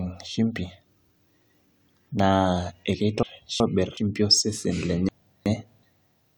shumbi naa keitobir shumbi osesen lenye,